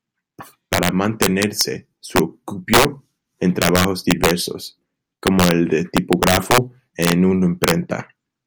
Para mantenerse se ocupó en trabajos diversos, como el de tipógrafo en una imprenta.